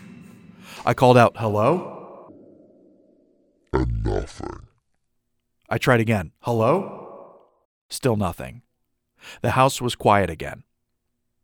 I called out, Hello? And nothing. I tried again, Hello? Still nothing. The house was quiet again.